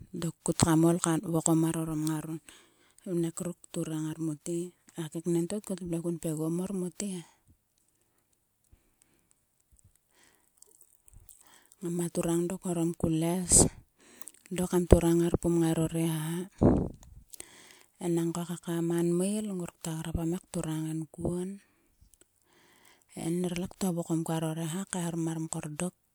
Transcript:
Dok kam kut kam ol kvokom mar orom ngaro ni vnek ruk. Turang ngar mote. A keknen to tkut vle kun pgegom mor mote he. Ngama turang dok orom kules. Dok kam turang ngar pum ngaro reha. Enangko e kaka to man meil. ngor ktua grap kam ngai kturang en kuon. En nerle ktua kvokom kuaro reha kaeharom mar mkor dok.